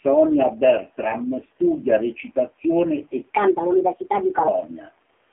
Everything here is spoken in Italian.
Sonja Bertram studia recitazione e canto all'università di Colonia.